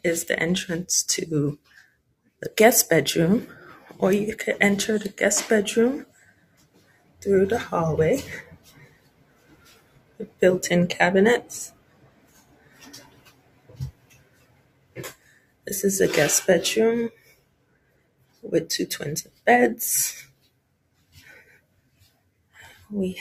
is the entrance to the guest bedroom or you could enter the guest bedroom through the hallway with built-in cabinets This is a guest bedroom with two twins beds. We